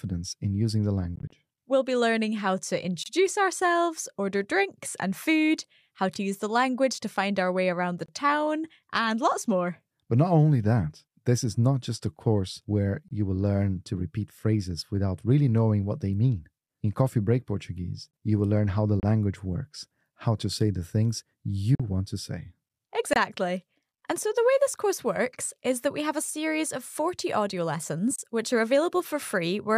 confidence in using the language. We'll be learning how to introduce ourselves, order drinks and food, how to use the language to find our way around the town, and lots more. But not only that, this is not just a course where you will learn to repeat phrases without really knowing what they mean. In Coffee Break Portuguese, you will learn how the language works, how to say the things you want to say. Exactly. And so, the way this course works is that we have a series of 40 audio lessons, which are available for free